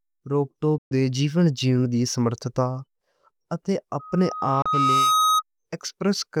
روک ٹوک دے۔ جیون دی سمرتھا اتے اپنے آپ نوں ایکسپریس